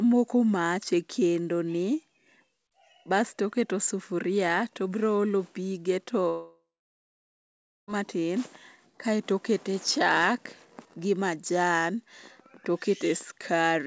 moko mach e kendoni basto oketo sufuria tobroolo pige to matin kaeto okete chak gi majan tokete skari